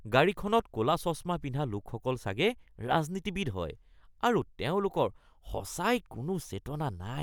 গাড়ীখনত ক’লা চশমা পিন্ধা লোকসকল চাগে ৰাজনীতিবিদ হয় আৰু তেওঁলোকৰ সঁচাই কোনো চেতনা নাই